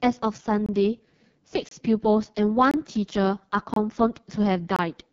as of Sunday six pupils and one teacher are confirmed to have died